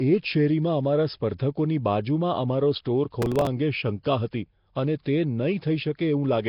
એ જ શેરીમાં અમારા સ્પર્ધકોની બાજુમાં અમારો સ્ટોર ખોલવા અંગે શંકા હતી અને તે નહીં થઇ શકે એવું લાગે